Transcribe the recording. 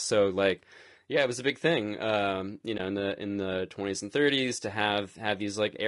episode like yeah it was a big thing um, you know in the in the 20s and 30s to have have these like air